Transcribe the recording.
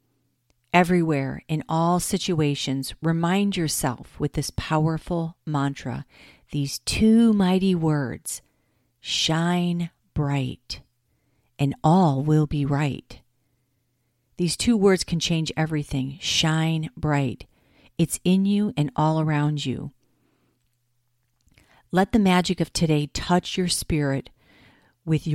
Everywhere, in all situations, remind yourself with this powerful mantra, these two mighty words shine bright, and all will be right. These two words can change everything. Shine bright. It's in you and all around you. Let the magic of today touch your spirit with